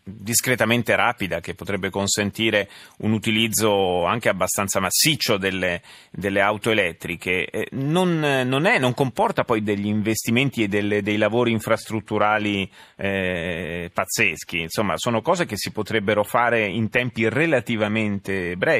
discretamente rapida che potrebbe consentire un utilizzo anche abbastanza massiccio delle, delle auto elettriche, eh, non, non, è, non, comporta poi degli investimenti e delle, dei lavori infrastrutturali eh, pazzeschi, insomma sono cose che si potrebbero fare in tempi relativamente brevi